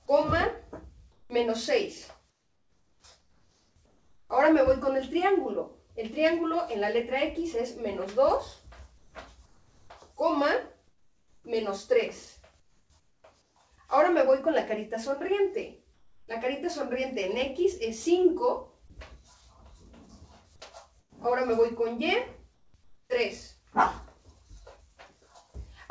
menos 6. Ahora me voy con el triángulo. El triángulo en la letra X es menos 2, coma, menos 3. Ahora me voy con la carita sonriente. La carita sonriente en X es 5. Ahora me voy con Y, 3.